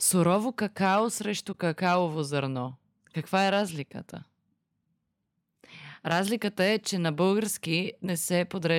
Сурово какао срещу какаово зърно. Каква е разликата? Разликата е, че на български не се подреждат